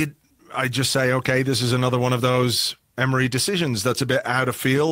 it I just say, okay, this is another one of those Emery decisions that's a bit out of field